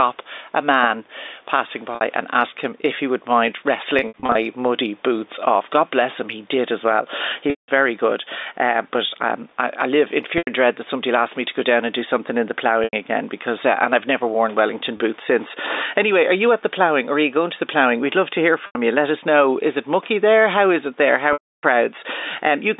stop a man passing by and ask him if he would mind wrestling my muddy boots off. God bless him, he did as well. He very good. Uh, but um, I, I, live in fear and dread that somebody will ask me to go down and do something in the ploughing again because, uh, and I've never worn Wellington boots since. Anyway, are you at the ploughing? ploughing or are you going to the ploughing? We'd love to hear from you. Let us know. Is it mucky there? How is it there? How crowds? Um, you